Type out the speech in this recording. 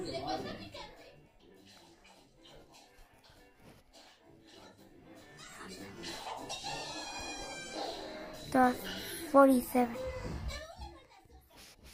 dot 47.